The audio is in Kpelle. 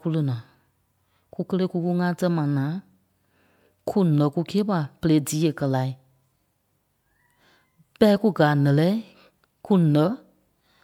kú lì na. Kú kelee kú kú ŋáa tɛ̀ ma naa kú nɛ̀ kú kîe ma berei díi è kɛ̀ lai. ɓɛ́i kú gɛ̀ nɛ́lɛɛi kú nɛ̂,